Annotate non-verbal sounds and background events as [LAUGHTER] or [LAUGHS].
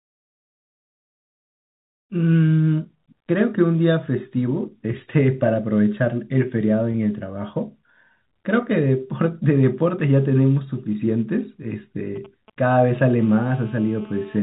Mm, creo que un día festivo, [LAUGHS] este, para aprovechar el feriado en el trabajo. Creo que depor- de deportes ya tenemos suficientes. Este, cada vez sale más, ha salido pues el